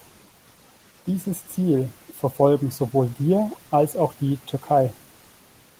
Dieses Ziel verfolgen sowohl wir als auch die Türkei.